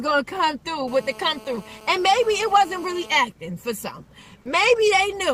going to come through with the come through. And maybe it wasn't really acting for some. Maybe they knew.